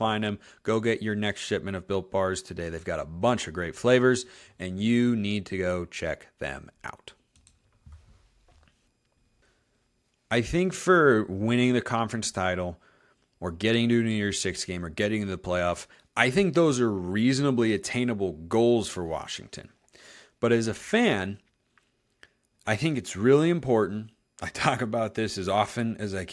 find them. Go get your next shipment of built bars today. They've got a bunch of great flavors and you need to go check them out. I think for winning the conference title or getting to a New Year's Six game or getting to the playoff, I think those are reasonably attainable goals for Washington. But as a fan, I think it's really important. I talk about this as often as I